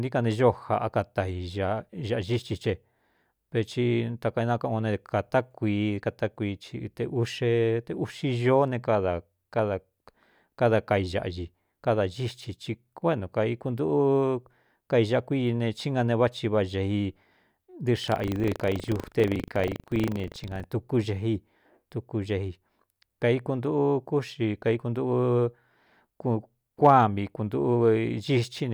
ntí kan ne ñóo jaꞌá katai a aꞌa ñíti che veti takaénákaꞌan o ne kātá kuii katákui ite uꞌxe te uꞌxi ñoó ne kada kada kai ñaꞌa i káda ñítsi i kuéntu kaikuntuꞌu kaiñāꞌ kuiine cí nga ne váꞌchi váꞌa ñei ntɨꞌɨ xaꞌa idɨɨ kaiñu te vi kai kuíí ne i nae tukú eí tuku xeji kaikuntuꞌu kúxi kaikuntuꞌu kuá mikuntuꞌuithí